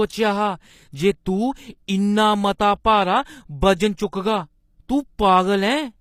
सोचेआ हा जे तूं इन्ना मता भारा बजन चुकगा, तूं पागल ऐं! !